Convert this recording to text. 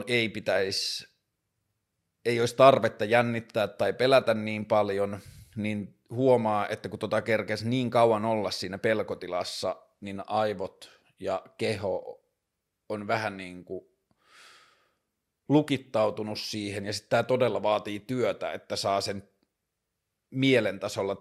ei pitäisi, ei olisi tarvetta jännittää tai pelätä niin paljon, niin huomaa, että kun tota kerkes niin kauan olla siinä pelkotilassa, niin aivot ja keho on vähän niin kuin lukittautunut siihen, ja sitten tämä todella vaatii työtä, että saa sen mielen tasolla